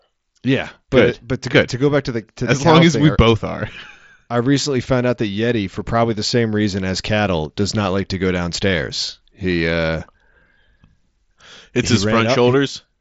Yeah, but Good. but to, to go back to the to as the long as we both are. I recently found out that Yeti, for probably the same reason as cattle, does not like to go downstairs. He uh, It's He his front up- shoulders.